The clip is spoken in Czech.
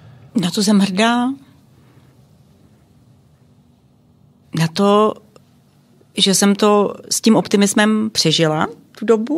Na co jsem hrdá, na to, že jsem to s tím optimismem přežila tu dobu